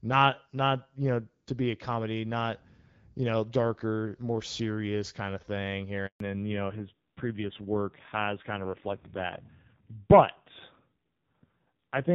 not not you know to be a comedy, not you know darker, more serious kind of thing here. then you know his previous work has kind of reflected that, but I think